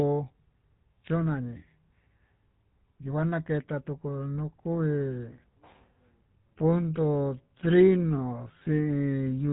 cho'o nani inuka nakata yuku nuu, kui punto trinos xin